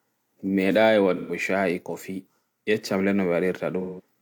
Mi meɗai waɗugo sha'I coffee yeccam le no ɓe waɗirta ɗum